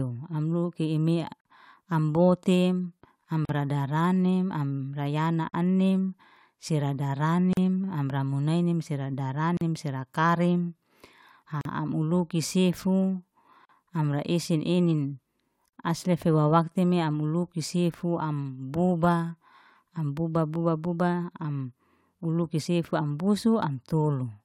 amluki mea am botem am radaranim amra yana anin, se radaranim amra munaininem se radaranim sera karim, ai am uliki sefu amra ese enin asefe wawakte mea am huluki sefu am buba, am buba buba buba am huluki sefu am busu am tolu.